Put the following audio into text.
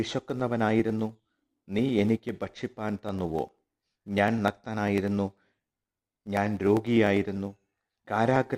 വിശക്കുന്നവനായിരുന്നു നീ എനിക്ക് ഭക്ഷിപ്പാൻ തന്നുവോ ഞാൻ നഗ്നനായിരുന്നു ഞാൻ രോഗിയായിരുന്നു